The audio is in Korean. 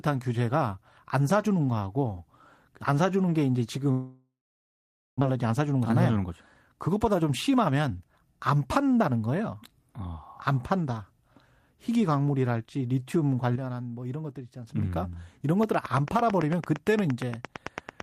듯한 규제가 안 사주는 거하고 안 사주는 게 이제 지금 테크놀로지 안 사주는 거잖아요. 안 사주는 거죠. 그것보다 좀 심하면 안 판다는 거예요. 어. 안 판다. 희귀 광물이랄지 리튬 관련한 뭐 이런 것들 있지 않습니까? 음. 이런 것들을 안 팔아버리면 그때는 이제